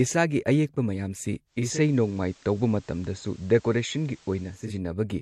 ꯏꯁꯥꯒꯤ ꯑꯌꯦꯛꯄ ꯃꯌꯥꯝꯁꯤ ꯏꯁꯩ ꯅꯣꯡꯃꯥꯏ ꯇꯧꯕ ꯃꯇꯝꯗꯁꯨ ꯗꯦꯀꯣꯔꯦꯁꯟꯒꯤ ꯑꯣꯏꯅ ꯁꯤꯖꯤꯟꯅꯕꯒꯤ